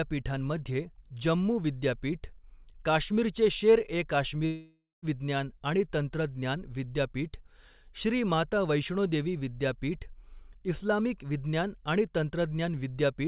विद्यापीठांमध्ये जम्मू विद्यापीठ, काश्मीरचे शेर ए काश्मीर विज्ञान आणि तंत्रज्ञान विद्यापीठ, श्री माता वैष्णो देवी विद्यापीठ, इस्लामिक विज्ञान आणि तंत्रज्ञान विद्यापीठ